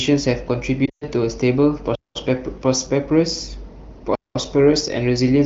have contributed to A stable prosperous and resilient